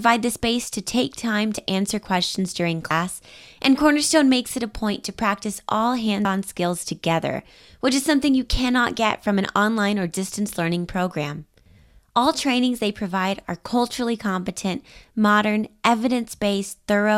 provide the space to take time to answer questions during class, and Cornerstone makes it a point to practice all hands on skills together, which is something you cannot get from an online or distance learning program. All trainings they provide are culturally competent, modern, evidence based, thorough,